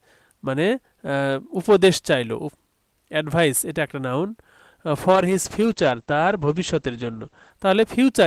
মানে উপদেশ চাইল অ্যাডভাইস এটা একটা নাউন ফর হিজ ফিউচার তার ভবিষ্যতের জন্য তাহলে ফিউচার